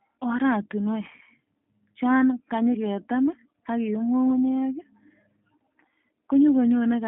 aratunwek chon kanyiketem ak kiyum kungunyek konyi konyone